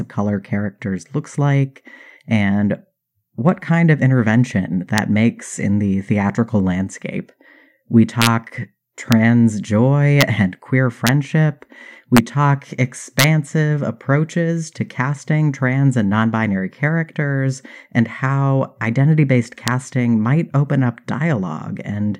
of color characters looks like and what kind of intervention that makes in the theatrical landscape. We talk trans joy and queer friendship. We talk expansive approaches to casting trans and non binary characters and how identity based casting might open up dialogue and